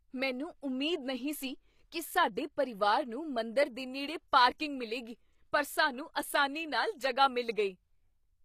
ਮੈਨੂੰ ਉਮੀਦ ਨਹੀਂ ਸੀ ਕੀ ਸਾਡੇ ਪਰਿਵਾਰ ਨੂੰ ਮੰਦਰ ਦੇ ਨੇੜੇ ਪਾਰਕਿੰਗ ਮਿਲੇਗੀ, ਪਰ ਸਾਨੂੰ ਆਸਾਨੀ ਨਾਲ ਜਗ੍ਹਾ ਮਿਲ ਗਈ।